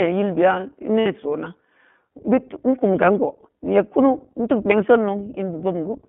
yilbeya n ne sona bid nkum kan koo nye kunu nti ku pnenselneu nbu bogkun